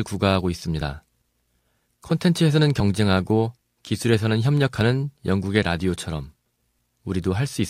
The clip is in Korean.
구가하고 있습니다. 컨텐츠에서는 경쟁하고 기술에서는 협력하는 영국의 라디오처럼 우리도 할 수